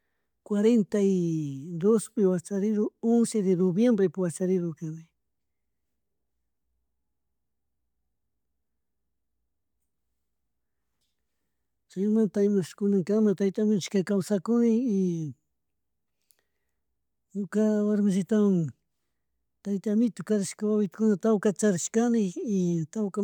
cuarenta y dos pi wacharido once de noviembrepu, wacharidu kani. Chaymanta ima shuk kunama tayta amito nishkaka kawsakuni y ñuka warmishitawan, tayta amito karashkawawitukunata tawkata charishkan y